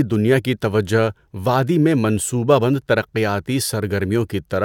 دنیا کی توجہ وادی میں منصوبہ بند ترقیاتی سرگرمیوں کی طرف